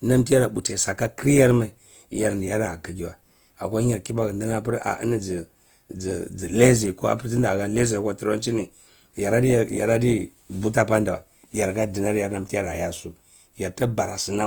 am tiyaradu putisu aka khir yarni, yarni yarndiye yakhigi wa. Akwa yar kibaku ndihaneh apir-ah eniji yi yi la zy ko apir tinda hah lazy akwa tumachi i yaradi yaradi butu apanda wa yaraka dinar yarn am tiya eyesu yarta barasa nam